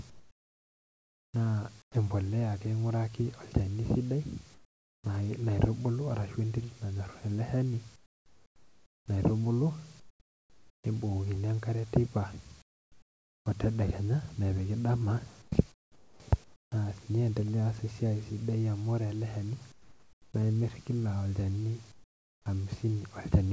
naa empolea ake inguraki olchani sidai paa ilo aitubulu ,nebukokini enkare teipa otedekenya ,niendelea aas esiai sidai amu ore ele shani naa imir amisini Kila olchani